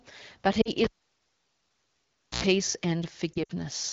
but he is peace and forgiveness.